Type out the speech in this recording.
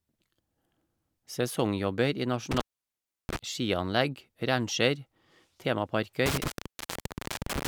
Sesongjobber i skianlegg, rancher, temaparker,